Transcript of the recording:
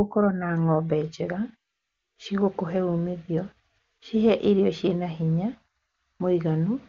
gũkorwo na ng'ombe njega cigũkũhe umithio, cihe irio ciĩna hinya mũiganu